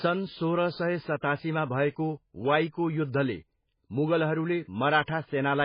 सन् सोह्र सय सतासीमा भएको वाईको युद्धले मुगलहरूले मराठा सेनालाई